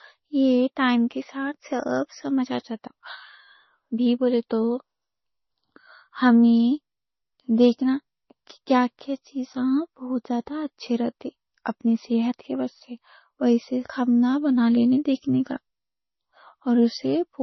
یہ ٹائم کے ساتھ سب سمجھ آ جاتا۔ بولے تو ہمیں دیکھنا، کیا کیا چیزاں بہت زیادہ اچھے رہتے، اپنی صحت کے واسطے، ویسا کھانا بنا لینے دیکھنے کا۔ اور اسے